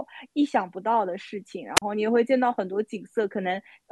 意想不到的事情，然后你也会见到很多景色，可能